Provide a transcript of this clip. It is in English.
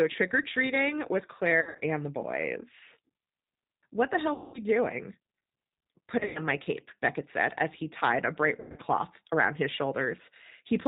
go trick or treating with Claire and the boys. What the hell doing? Putting on my cape, Beckett said as he tied a bright red cloth around his shoulders. He pulled